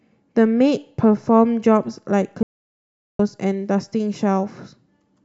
the maid performed jobs like windows and dusting shelves